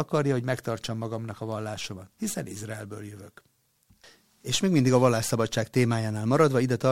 akarja, hogy megtartsam magamnak a vallásomat, hiszen Izraelből jövök. És még mindig a vallásszabadság témájánál maradva ide